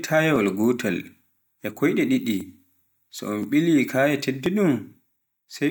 taayawaal ngotaal, e koyɗe ɗiɗi, so un bili, kaya teddu ɗun sai